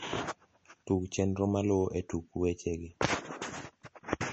tug chenro maluo e tuku weche gi